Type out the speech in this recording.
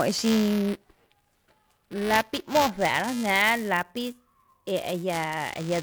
exin lapi ´mo juⱥⱥ’ rá’ jná’ lapi eajia ajia